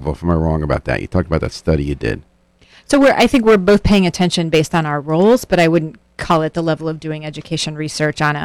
If am I wrong about that? You talked about that study you did. So we're, I think we're both paying attention based on our roles, but I wouldn't call it the level of doing education research on a